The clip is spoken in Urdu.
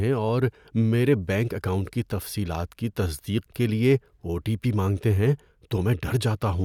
ہیں اور میرے بینک اکاؤنٹ کی تفصیلات کی تصدیق کے لیے او ٹی پی مانگتے ہیں تو میں ڈر جاتا